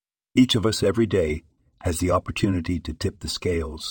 Each of us every day has the opportunity to tip the scales,